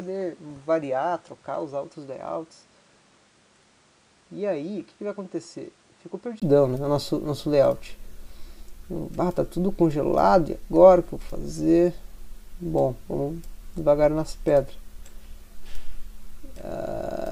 poder variar, trocar, os altos, layouts. E aí, o que, que, vai acontecer? Ficou perdidão, né? O nosso, nosso layout. Ah, tá tudo congelado. E agora o que eu vou fazer? Bom, vamos devagar nas pedras. Ai,